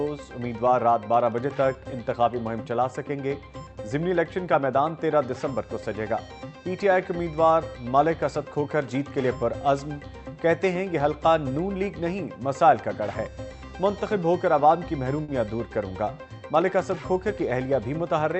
روز امیدوار رات بارہ بجے تک انتخابی مہم چلا سکیں گے ضمنی الیکشن کا میدان تیرہ دسمبر کو سجے گا پی ٹی آئی کے امیدوار مالک اسد کھوکھر جیت کے لیے پر عزم کہتے ہیں یہ حلقہ نون لیگ نہیں مسائل کا گڑھ ہے منتخب ہو کر عوام کی محرومیاں دور کروں گا مالک اسد کھوکھر کی اہلیہ بھی متحرک